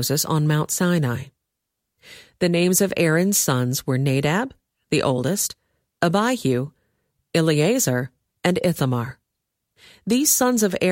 Moses on Mount Sinai. The names of Aaron's sons were Nadab, the oldest, Abihu, Eleazar, and Ithamar. These sons of